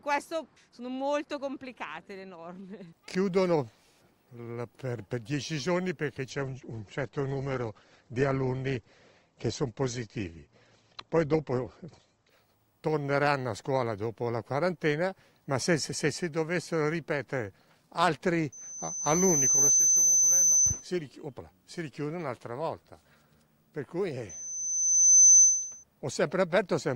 questo sono molto complicate le norme. Chiudono per, per dieci giorni perché c'è un, un certo numero di alunni che sono positivi. Poi dopo torneranno a scuola dopo la quarantena ma se, se, se si dovessero ripetere altri alunni con lo stesso problema si, richi opla, si richiude un'altra volta. Per cui eh, ho sempre aperto, ho sempre